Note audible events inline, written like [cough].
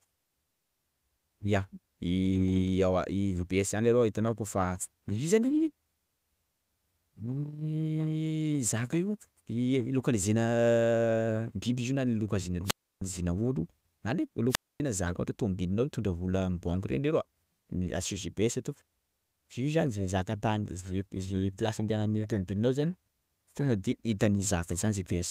Ia, ewa i GPS zany leroa, itanao kôfa izy io zany [hesitation] i zaka io localisena biby izy io na i localise- ilocalisena olo any! _x000D_ I localisena zaka, ohatra tomobilinao mitondra vola amin'ny banky reny leroa asio GPS to; fa io zany ze zaka tany ze ze plasy andehanan'ny tomobilinao zany tonga de itan'ny zaka zany GPS.